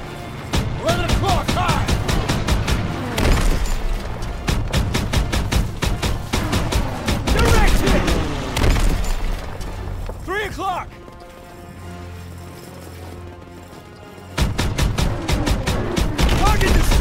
Eleven o'clock, Three o'clock! Target